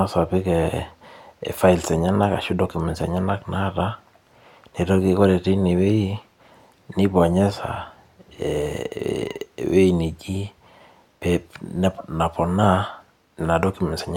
ang'asa apik files enyanak ashu documents enyanak naata, nitoki ore tinewei, ni bonyeza eh ewei neji naponaa nena documents